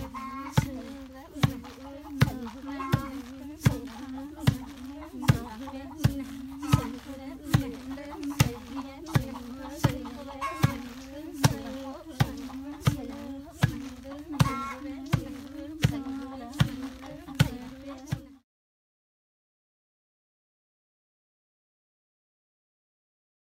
Thank you.